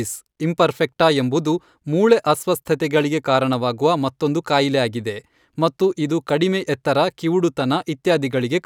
imperfecta ಎಂಬುದು ಮೂಳೆ ಅಸ್ವಸ್ಥತೆಗಳಿಗೆ ಕಾರಣವಾಗುವ ಮತ್ತೊಂದು ಕಾಯಿಲೆ ಆಗಿದೆ ಮತ್ತು ಇದು ಕಡಿಮೆ ಎತ್ತರ ಕಿವುಡುತನ ಇತ್ಯಾದಿಗಳಿಗೆ